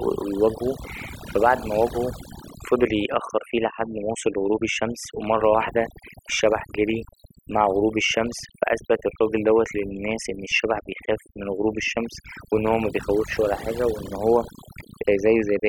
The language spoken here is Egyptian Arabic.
ويواجهه فا بعد ما واجهه فضل يأخر فيه لحد ما وصل لغروب الشمس ومرة واحدة الشبح جري مع غروب الشمس فا أثبت الراجل دوت للناس إن الشبح بيخاف من غروب الشمس وإنه مبيخوفش ولا حاجة وإن هو زيه زي باقي